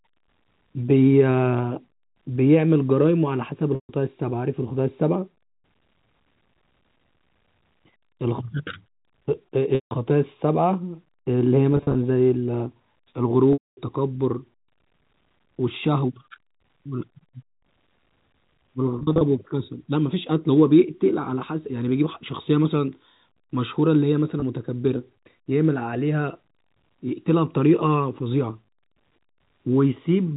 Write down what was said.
بي... آه، بيعمل جرايمه على حسب الخطايا السبعه عارف الخطايا السبعه الخ... آه، الخطايا السبعه اللي هي مثلا زي ال- الغرور والتكبر والشهوه وال- والغضب والكسل لا مفيش قتل هو بيقتل على حسب يعني بيجيب شخصيه مثلا مشهوره اللي هي مثلا متكبره يعمل عليها يقتلها بطريقه فظيعه ويسيب